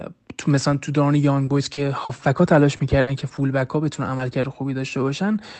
تو مثلا تو دوران یانگ بویز که هافبک ها تلاش میکردن که فول بک ها بتونن عملکرد خوبی داشته باشن